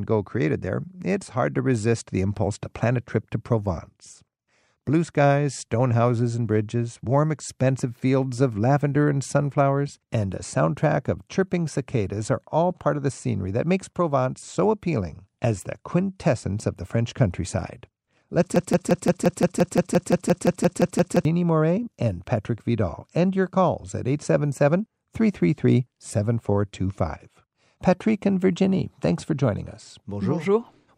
Gogh created there, it's hard to resist the impulse to plan a trip to Provence. Blue skies, stone houses and bridges, warm, expansive fields of lavender and sunflowers, and a soundtrack of chirping cicadas are all part of the scenery that makes Provence so appealing as the quintessence of the French countryside. Let's Virginie Moré and Patrick Vidal, and your calls at 877- 333 7425. Patrick and Virginie, thanks for joining us. Bonjour. Bonjour.